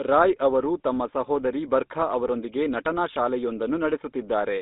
ರಾಯ್ ಅವರು ತಮ್ಮ ಸಹೋದರಿ ಬರ್ಖಾ ಅವರೊಂದಿಗೆ ನಟನಾ ಶಾಲೆಯೊಂದನ್ನು ನಡೆಸುತ್ತಿದ್ದಾರೆ.